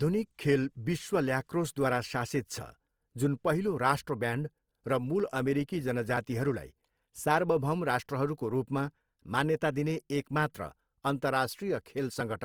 आधुनिक खेल विश्व ल्याक्रोसद्वारा शासित छ, जुन पहिलो राष्ट्र ब्यान्ड र मूल अमेरिकी जनजातिहरूलाई सार्वभौम राष्ट्रहरूको रूपमा मान्यता दिने एक मात्र अन्तर्राष्ट्रिय खेल सङ्गठन